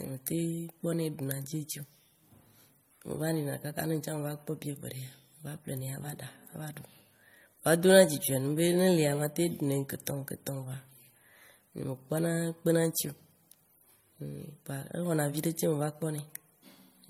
nye me tem kpɔnɛ ɖuna edziedzi o, me va nɔnɛ kaka ne ŋtsã meva kpɔ bieve ɖea me va yi ƒle nɛ ava ɖa, ava ɖu voa edona dzidzɔ num be ne elia, matem nɔ ɖum ekeketɔ, ŋkeketɔ voa, nye me kpɔna kpena ŋti o kpoa ewɔna viɖe ce meva kpɔnɛ. Mì